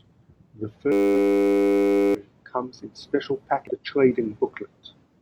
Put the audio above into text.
The first Morning comes in special packaging a trading booklet.